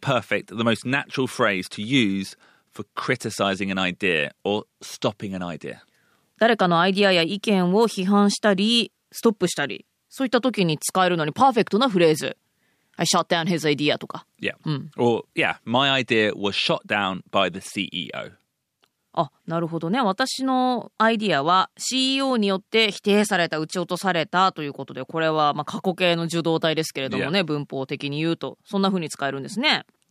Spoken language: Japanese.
perfect, the most natural phrase to use for criticizing an idea or stopping an idea. 誰かのアイディアや意見を批判したり、ストップしたり、そういった時に使えるのにパーフェクトなフレーズ。I s h u t down his idea とか。Yeah.、うん、or, yeah, my idea was shot down by the CEO. あ、なるほどね。私のアイディアは CEO によって否定された、打ち落とされたということで、これはまあ過去形の受動体ですけれどもね、文法的に言うと、そんな風に使えるんですね。